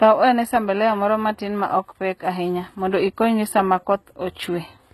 Kaw ane sambelo moro matin ma ok pek ahinya, mondo ikonyri sama koth ochue.